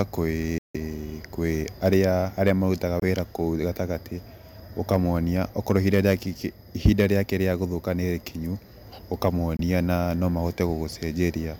kwĩ arĩa marutaga wĩra kũu gatagatĩ ũkamonia akorwo ihinda rĩake rĩa gũthũka nĩ rĩkinyu ũkamonia na mahote gũgũcenjeria